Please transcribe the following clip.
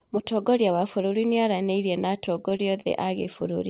Mũtongoria wa bũrũri nĩ aranĩirie na atongoria othe a gĩbũrũri